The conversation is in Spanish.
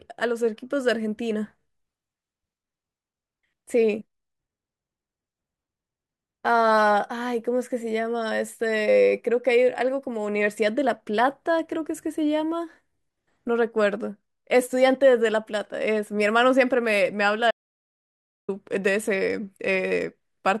a, los equipos de Argentina, sí. Ah, ay, ¿cómo es que se llama? Este, creo que hay algo como Universidad de La Plata, creo que es que se llama. No recuerdo. Estudiantes de La Plata, es. Mi hermano siempre me, me habla grupo, de ese eh,